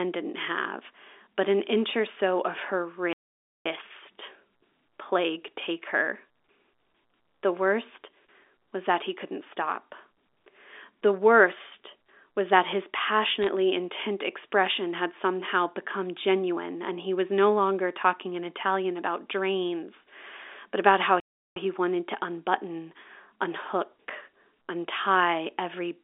didn't have, but an inch or so of her wrist plague take her. The worst was that he couldn't stop. The worst was that his passionately intent expression had somehow become genuine, and he was no longer talking in Italian about drains, but about how he wanted to unbutton, unhook, untie every